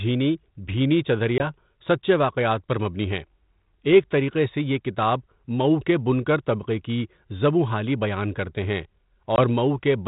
جھینی بھینی چدریا سچے واقعات پر مبنی ہیں ایک طریقے سے یہ کتاب مئو کے بنکر طبقے کی زبوں حالی بیان کرتے ہیں اور مئو کے